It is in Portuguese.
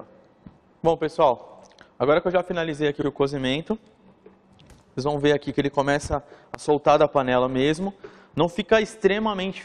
Bom, pessoal, agora que eu já finalizei aqui o cozimento, vocês vão ver aqui que ele começa a soltar da panela mesmo. Não fica extremamente